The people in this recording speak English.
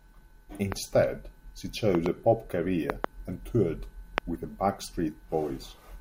Instead, she chose a pop career and toured with the Backstreet Boys.